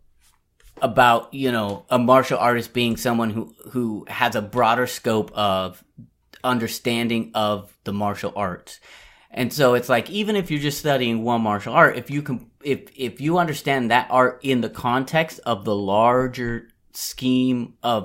about you know a martial artist being someone who who has a broader scope of understanding of the martial arts. And so it's like even if you're just studying one martial art, if you can if if you understand that art in the context of the larger scheme of